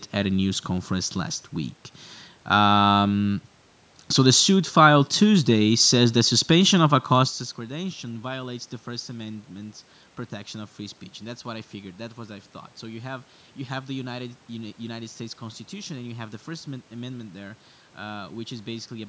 at a news conference last week. Um, so the suit filed Tuesday says the suspension of Acosta's credential violates the First Amendment's protection of free speech, and that's what I figured. That was what I thought. So you have you have the United United States Constitution, and you have the First Amendment there, uh, which is basically